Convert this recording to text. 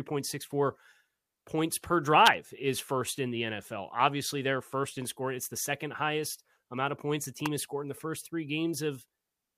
3.64 points per drive is first in the NFL. Obviously, they're first in scoring. It's the second highest amount of points the team has scored in the first three games of